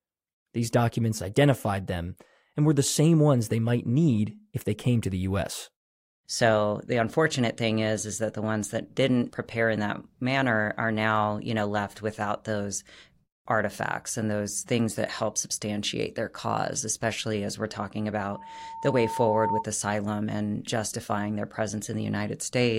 These documents identified them and were the same ones they might need if they came to the US. So the unfortunate thing is is that the ones that didn't prepare in that manner are now, you know, left without those artifacts and those things that help substantiate their cause, especially as we're talking about the way forward with asylum and justifying their presence in the United States.